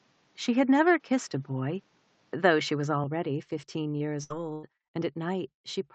She had never kissed a boy, though she was already 15 years old, and at night she